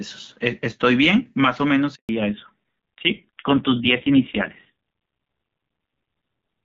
pesos. E- ¿Estoy bien? Más o menos sería eso, ¿sí? Con tus 10 iniciales.